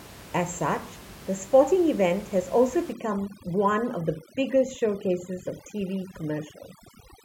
as such the sporting event has also become one of the biggest showcases of T V commercials